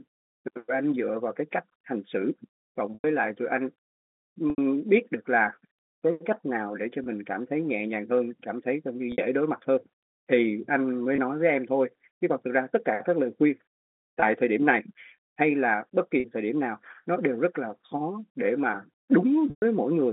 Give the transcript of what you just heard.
tụi anh dựa vào cái cách hành xử cộng với lại tụi anh ừm, biết được là cái cách nào để cho mình cảm thấy nhẹ nhàng hơn cảm thấy coi như dễ đối mặt hơn thì anh mới nói với em thôi chứ còn thực ra tất cả các lời khuyên tại thời điểm này hay là bất kỳ thời điểm nào nó đều rất là khó để mà đúng với mỗi người